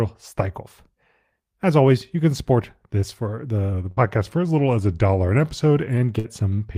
Stykov. As always, you can support this for the, the podcast for as little as a dollar an episode and get some